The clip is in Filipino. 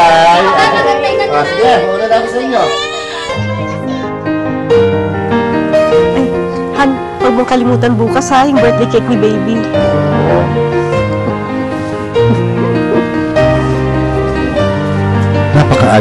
Sige, muna lang sa inyo. Ay, eh, Han, huwag mong kalimutan bukas ha, yung birthday cake ni baby. Napakaayos